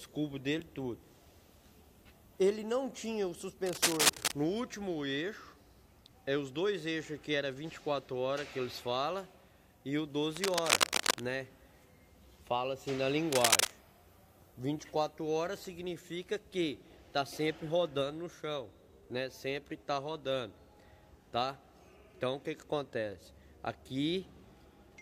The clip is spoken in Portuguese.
cubos dele tudo. Ele não tinha o suspensor no último eixo. É os dois eixos que era 24 horas que eles falam e o 12 horas, né? Fala assim na linguagem. 24 horas significa que tá sempre rodando no chão né? Sempre tá rodando, tá? Então o que que acontece? Aqui